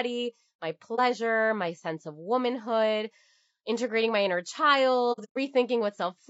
body, my pleasure, my sense of womanhood, integrating my inner child, rethinking what self